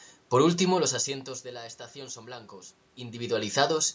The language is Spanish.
Por último, los asientos de la estación son blancos, individualizados